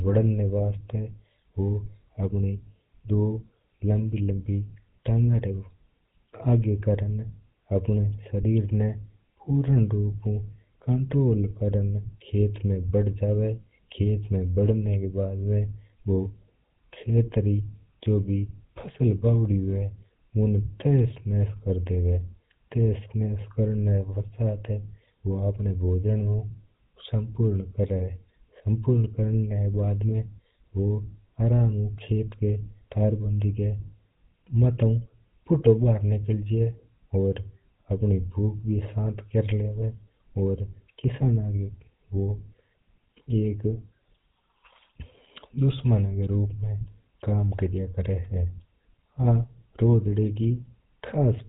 बदन वास्ता वो अपनी दू लंबी लंबी टांगा रू आगे करर आपणा सरीर ना पूरा रूप हू कंट्रोल करन्न खेत में बड्ड जवा है। खेत में बदन बाद में बू खेत री जो भी फसल बैदी हुया बिना तहस नहस कर देवा है। तेहस्स नहस्स करना पश्चात बू खेत में तरबंदी रू पुटू बरा निकालल जवा है और अपनी भुक्क भी शांत कर लेवा